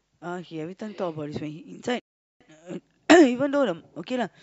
uh he everytime talk about this when he inside even though the okay lah